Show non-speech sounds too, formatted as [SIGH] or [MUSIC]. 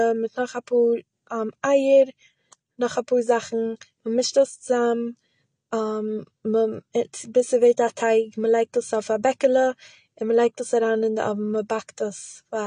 מיט נאך אפאהר [HESITATION] אייער, נאך אפאהר זאכן, מ'מישט עס צאם [HESITATION] מ' [HESITATION] ביז ס'ווערט א טייג, מ'לייגט עס אויף א בעקעלע און מ'לייגט עס אריין אין די אווען מ'באקט עס פאר